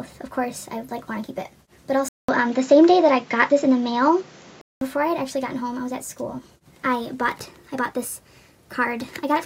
Of course, I like want to keep it. But also, um, the same day that I got this in the mail, it was before I had actually gotten home. I was at school. I bought I bought this card. I got it